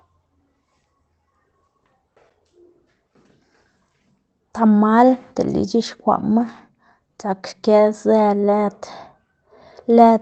tamal dele ic̲h̲ixkwaꞌma dzak xkë zë lëd, lëd